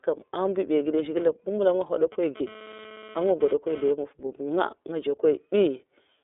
kam ambubi ageda zhigile ambula nga nhwodakwai ged anga gwada'kwai dai maf'babnga' nga ndzwokwoi bi.